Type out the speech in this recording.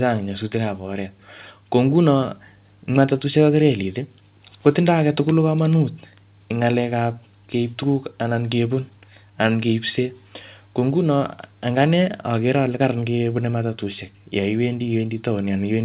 machang nyasutikab oret. Ko nguno matatushek ak relit, kotindoi age tugul komonut eng ngalek ap keip tuguk, anan kebun anan keipsee. Ko nguno ing ane, akere ale kararan kebune matatushek yoiwendi iwendi town anan iwendi